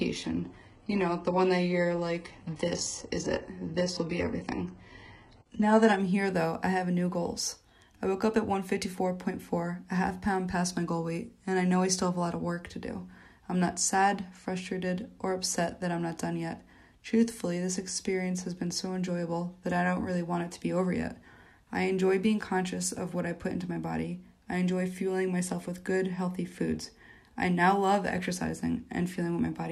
vacation. You know, the one that you're like, this is it, this will be everything. Now that I'm here, though, I have new goals. I woke up at 154.4, a half pound past my goal weight, and I know I still have a lot of work to do. I'm not sad, frustrated, or upset that I'm not done yet. Truthfully, this experience has been so enjoyable that I don't really want it to be over yet. I enjoy being conscious of what I put into my body. I enjoy fueling myself with good, healthy foods. I now love exercising and feeling what my body